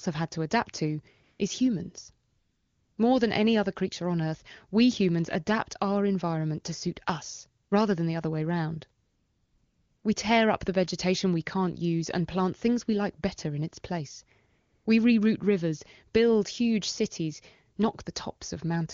have had to adapt to is humans. More than any other creature on Earth, we humans adapt our environment to suit us, rather than the other way round. We tear up the vegetation we can't use and plant things we like better in its place. We reroute rivers, build huge cities, knock the tops of mountains